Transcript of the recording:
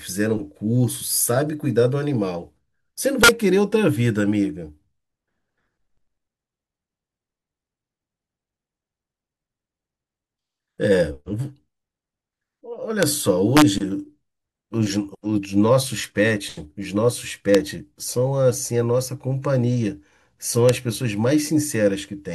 fizeram curso, sabe cuidar do animal. Você não vai querer outra vida, amiga. É, eu vou- olha só, hoje os, os nossos pets, os nossos pets são assim a nossa companhia, são as pessoas mais sinceras que